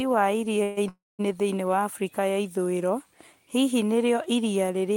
wa iriainĩ thĩinĩ wa Afrika ya ithũĩro: Hihi nĩrio iria rĩrĩa